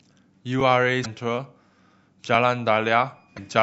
U R A Centre Jalan Daliah and